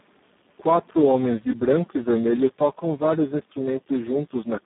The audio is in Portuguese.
Quatro homens de branco e vermelho tocam vários instrumentos juntos na